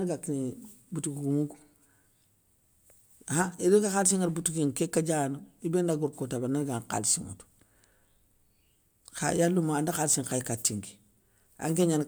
anadaga kini, boutiki goumou kou. Akhan idague khalissi nŋwara boutikinŋa, ké kadia yano, ibé nda gor koda bé, ana daga nkhalissi nŋwoutou. Kha yalou ma anda khalissi nkhay kati nké, anké gnani